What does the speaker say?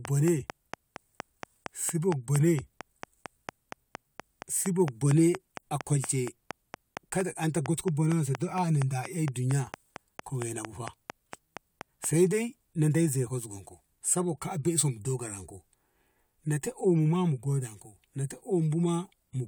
bone sibob bone sibob bone a kwalce kada anto gotko bonansu do eno da enduniya ko wena bu fa sei dei na dei zoiko zugan ko sabok ka be dogaran ko nate ona mu ma mu gadan ko nate ona bu ma mu